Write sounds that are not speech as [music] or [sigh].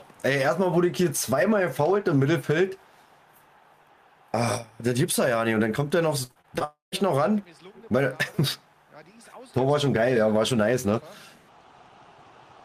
Ey, erstmal wurde ich hier zweimal gefault im Mittelfeld. Ah, das gibt's da ja nicht. Und dann kommt er noch da echt noch ran. Meine, [laughs] Tor war schon geil, ja, war schon nice, ne?